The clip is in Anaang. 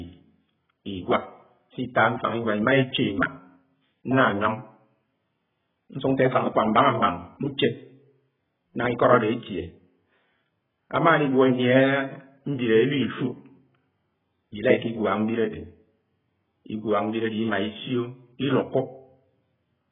igwa, si taa mfàng igwa, imaa iche imaa nna ton. Nsuk nse nsañga kwa mbaña mbaña ncheck nagha ikót ade atie. Ama did gwo ini mbiele abighi fud ajid ila ka iki gwak mbiere ade, igwak mbiele ade imaa isio ilukó,